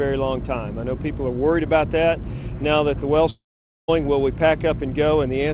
very long time. I know people are worried about that. Now that the well flowing, will we pack up and go? And the